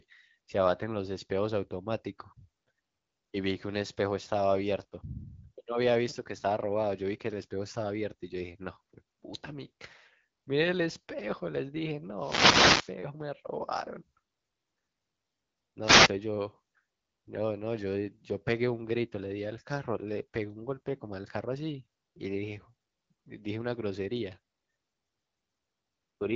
se abaten los espejos automáticos. Y vi que un espejo estaba abierto. Yo no había visto que estaba robado. Yo vi que el espejo estaba abierto. Y yo dije, no, puta mi. Mire el espejo, les dije, no, mire el espejo, me robaron. No, entonces yo No, no, yo, yo pegué un grito, le di al carro, le pegué un golpe como al carro así y le dije, dije una grosería.